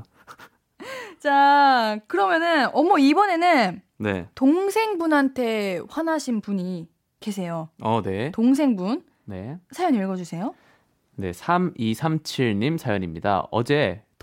자, 그러면은, 어머, 이번에는 네. 동생분한테 화나신 분이 계세요. 어, 네. 동생분. 네. 사연 읽어주세요. 네, 3237님 사연입니다. 어제